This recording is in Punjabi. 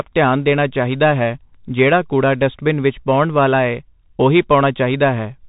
ਧਿਆਨ ਦੇਣਾ ਚਾਹੀਦਾ ਹੈ, ਜਿਹੜਾ ਕੂੜਾ ਡਸਟਬਿਨ ਵਿੱਚ ਪਾਉਣ ਵਾਲ਼ਾ ਏ, ਉਹੀ ਪਾਉਣਾ ਚਾਹੀਦਾ ਹੈ